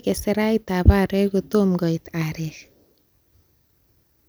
keserait ab aarek kotomo koit aarek.